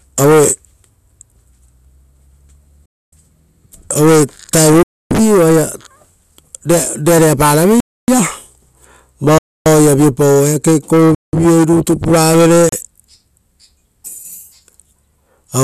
aoia reareaparaveira vao oaia viapau eakovovivai rut u puravere,